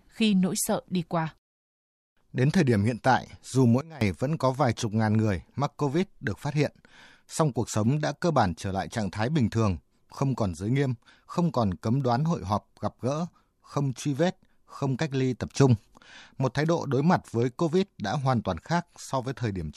Khi nỗi sợ đi qua. Đến thời điểm hiện tại, dù mỗi ngày vẫn có vài chục ngàn người mắc COVID được phát hiện, song cuộc sống đã cơ bản trở lại trạng thái bình thường, không còn giới nghiêm, không còn cấm đoán hội họp gặp gỡ, không truy vết, không cách ly tập trung. Một thái độ đối mặt với COVID đã hoàn toàn khác so với thời điểm